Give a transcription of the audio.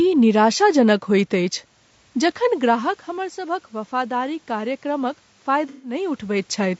ई निराशाजनक होइत अछि जखन ग्राहक हमरसभक वफादारी कार्यक्रमक फायदा नहि उठबैत छथि।